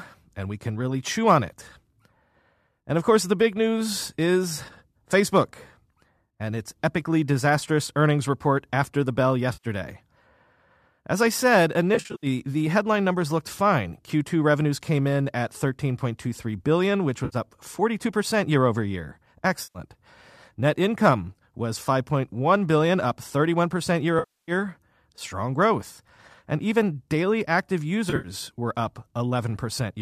and we can really chew on it. And of course, the big news is Facebook and its epically disastrous earnings report after the bell yesterday. As I said, initially the headline numbers looked fine. Q2 revenues came in at 13.23 billion, which up 42% year over year. Excellent. Net income was 5.1 billion, up 31% year year. Strong growth. And even daily active users were up 11%